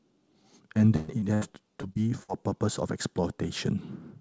and then it has to be for the purpose of exploitation